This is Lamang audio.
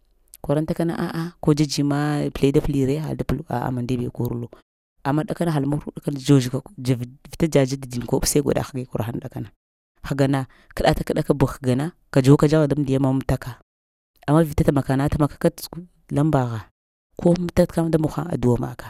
korantaka na ah ah ko dzadzima pəle da pəlire nai da pəlu aa mandaibu, koruhe amma ɗakana hal mon baɗ dzəvu vita dza-dza dadiy tə kobo sai gwaɗa həge ɗowka, həgana, kəɗata-kəɗaka bə tə həgama kadzuwal guka dzagha daymədiya, mətaka, amma vita tamakana tamaka tə zəg laymbagha ko mətaka ma da mog həŋ adu'a maka